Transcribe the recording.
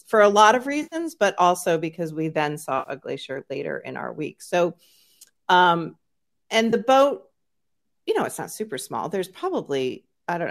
for a lot of reasons, but also because we then saw a glacier later in our week. So, um, and the boat, you know, it's not super small. There's probably, I don't